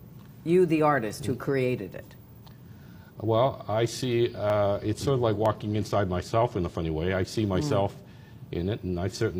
You, the artist who created it. Well, I see uh, it's sort of like walking inside myself in a funny way. I see hmm. myself mm. in it, and I've